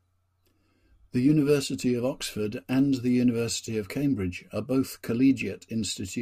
The University of Oxford and the University of Cambridge are both collegiate institutions